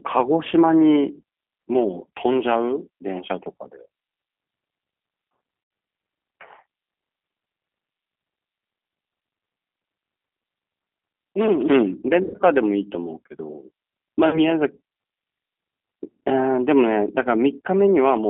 鹿児島に、もう飛んじゃう電車とかで。うんうん。レンカーでもいいと思うけど。ま宮崎、うん、でもね、だから3日目にはも